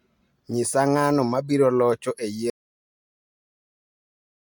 nyisa ng'ano mabiro locho e yiero